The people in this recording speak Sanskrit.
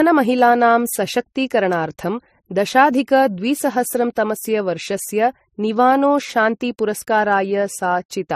निर्धनमहिलानां सशक्तीकरणार्थं दशाधिक द्विसहस्रं तमस्य वर्षस्य निवानो शान्ति पुरस्काराय सा चिता।